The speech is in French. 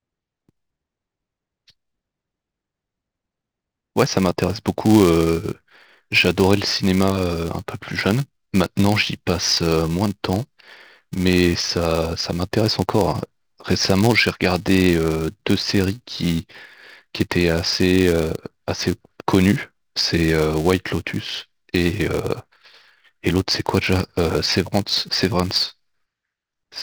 ouais, ça m'intéresse beaucoup. euh, j'adorais le cinéma euh, un peu plus jeune. Maintenant, j'y passe euh, moins de temps, mais ça, ça m'intéresse encore. hein. Récemment, j'ai regardé euh, deux séries qui, qui étaient assez, euh, assez connues. C'est euh, White Lotus et, euh, et l'autre, c'est quoi déjà? Euh, Severance. Severance.